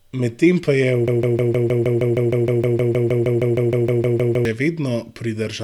Medtem pa je v še vedno pridržana